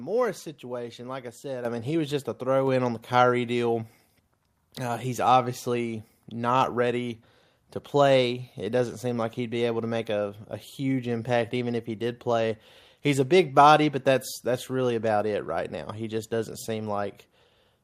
Morris situation, like I said, I mean, he was just a throw in on the Kyrie deal. Uh, he's obviously not ready to play. It doesn't seem like he'd be able to make a, a huge impact, even if he did play. He's a big body, but that's that's really about it right now. He just doesn't seem like,